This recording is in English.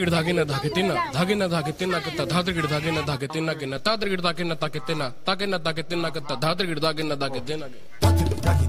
dagina dagitina, dagina dagitina, kata tatarri dagina dagitina, gina. Tatarri dagina dagitina, dagina dagitina, kata tatarri dagina dagitina, gina. Tatarri dagina